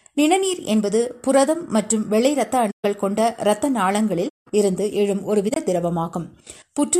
நிணநீர் என்பது புரதம் மற்றும் வெள்ளை இரத்த அணுக்கள் கொண்ட இரத்த நாளங்களில் இருந்து எழும் ஒருவித திரவமாகும்